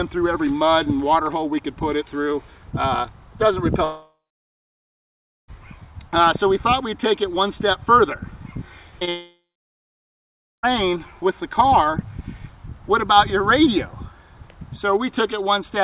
through every mud and water hole we could put it through. Uh, doesn't repel Uh, so we thought we'd take it one step further. And rain with the car, what about your radio? So we took it one step